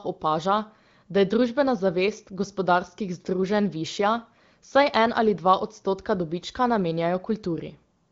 opaža, da je družbena zavest gospodarskih združenj višja, saj en ali dva odstotka dobička namenjajo kulturi.